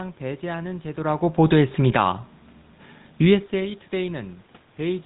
배제하는 제도라고 보도했습니다. USA 투데이는